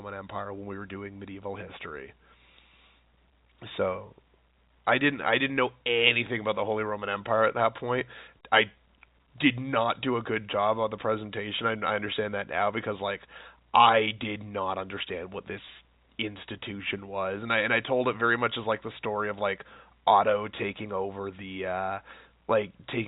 Roman Empire when we were doing medieval history. So I didn't I didn't know anything about the Holy Roman Empire at that point. I did not do a good job on the presentation. I, I understand that now because like I did not understand what this institution was, and I and I told it very much as like the story of like Otto taking over the uh, like taking